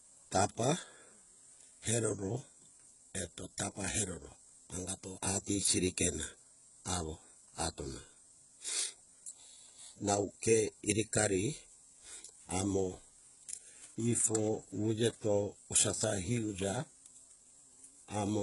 tapa heroro eto tapa heroro angato ati siri keona awo atona nau ke iri kari amo ifo wujeto usasa hiuja amomo